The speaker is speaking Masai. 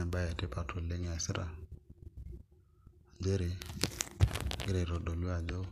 embaye etipat eesita nchere egira aitodolu ajo